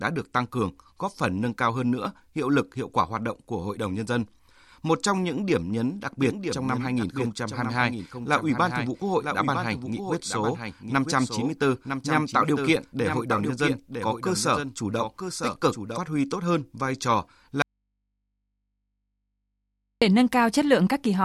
đã được tăng cường, góp phần nâng cao hơn nữa hiệu lực hiệu quả hoạt động của Hội đồng Nhân dân. Một trong những điểm nhấn đặc biệt trong năm 2022 là Ủy ban Thường vụ Quốc hội đã ban hành nghị quyết số 594 nhằm tạo điều kiện để Hội đồng Nhân dân có cơ sở chủ động tích cực phát huy tốt hơn vai trò là Để nâng cao chất lượng các kỳ họp,